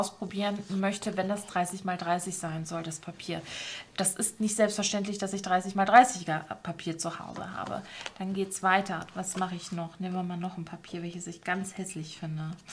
ausprobieren möchte, wenn das 30 mal 30 sein soll, das Papier. Das ist nicht selbstverständlich, dass ich 30 mal 30 Papier zu Hause habe. Dann geht es weiter. Was mache ich noch? Nehmen wir mal noch ein Papier, welches ich ganz hässlich finde.